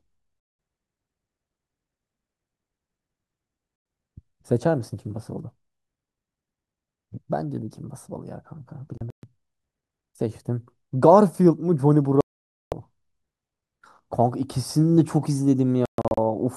Seçer misin Kim Possible'ı? Bence de Kim Possible ya kanka. Bilemedim. Seçtim. Garfield mı Johnny Bravo mu? Kanka ikisini de çok izledim ya.